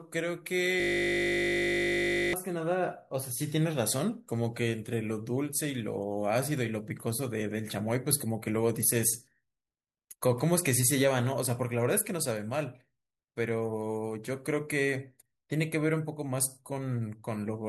creo que, más que nada, o sea, sí tienes razón, como que entre lo dulce y lo ácido y lo picoso de, del chamoy, pues como que luego dices... Co- ¿Cómo es que sí se llevan, no? O sea, porque la verdad es que no sabe mal, pero yo creo que tiene que ver un poco más con, con lo